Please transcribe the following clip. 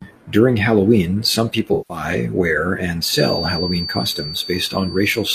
During Halloween, some people buy, wear, and sell Halloween costumes based on racial